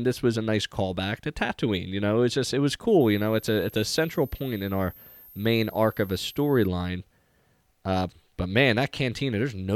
this was a nice callback to Tatooine. You know, it's just it was cool. You know, it's a it's a central point in our main arc of a storyline. Uh, but man, that cantina, there's